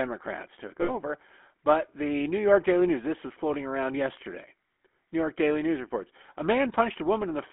Democrats took over. But the New York Daily News, this was floating around yesterday. New York Daily News reports a man punched a woman in the